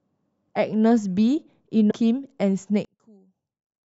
Agnes B Inokim and Snek Ku